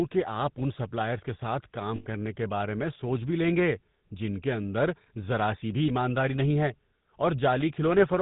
کہ آپ ان سپلائرز کے ساتھ کام کرنے کے بارے میں سوچ بھی لیں گے جن کے اندر ذرا سی بھی ایمانداری نہیں ہے اور جعلی کھلونے